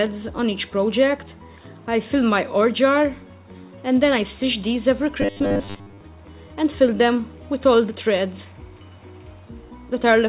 on each project I fill my ort jar and then I stitch these every Christmas and fill them with all the threads that are